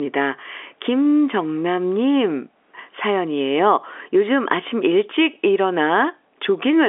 계십니다. 김정남님 사연이에요. 요즘 아침 일찍 일어나 조깅을